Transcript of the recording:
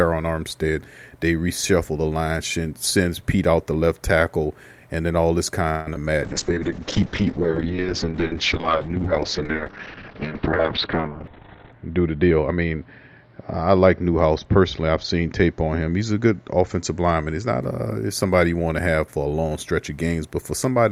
Terron Armstead. They reshuffle the line, sends Peat out the left tackle, and then all this kind of madness. Maybe they keep Peat where he is, and then slide Newhouse in there, and perhaps kind of do the deal. I mean I like Newhouse personally. I've seen tape on him. He's a good offensive lineman. He's not a He's somebody you want to have for a long stretch of games, but for somebody